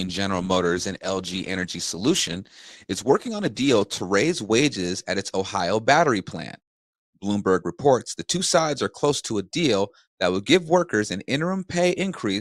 General Motors and LG Energy Solution, is working on a deal to raise wages at its Ohio battery plant. Bloomberg reports the two sides are close to a deal that would give workers an interim pay increase